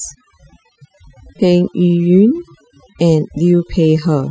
Peng Yuyun and Liu Peihe